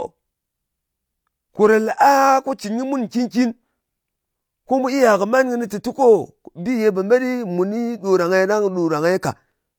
ko ɗa le a, ko cɨn kɨ mun nkin-kin. Ko mu iya kɨ man kɨni tè tu ko, bi ye pò met ɗi muni, ɗo ɗang-e, ɗang ɗo ɗan-e ka.